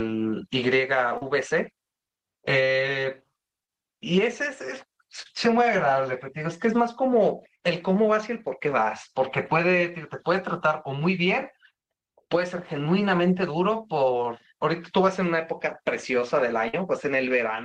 el YVC. Eh, y ese es, es, sí, muy agradable, pero te digo, es que es más como el cómo vas y el por qué vas, porque puede, te, te puede tratar o muy bien, puede ser genuinamente duro por, ahorita tú vas en una época preciosa del año, pues en el verano,